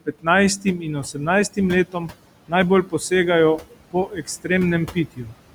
petnajstim in osemnajstim letom najbolj posegajo po ekstremnem pitju.